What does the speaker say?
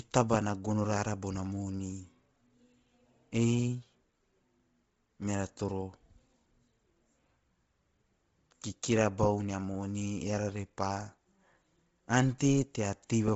taba na gono rara bona moni ei meara toro kikira bau nia moni eara re pa ante tea tei